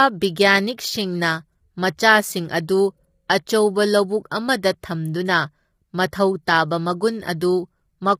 ꯕꯤꯒ꯭ꯌꯥꯅꯤꯛꯁꯤꯡꯅ ꯃꯆꯥꯁꯤꯡ ꯑꯗꯨ ꯑꯆꯧꯕ ꯂꯧꯕꯨꯛ ꯑꯃꯗ ꯊꯝꯗꯨꯅ ꯃꯊꯧ ꯇꯥꯕ ꯃꯒꯨꯟ ꯑꯗꯨ